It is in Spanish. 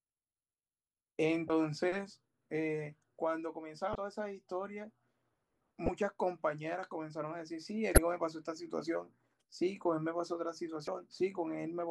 Entonces, eh, cuando comienzan todas esas historias, muchas compañeras comenzaron a decir, sí, eh, conmigo me pasó esta situación, sí, con él me pasó otra situación, sí, con él me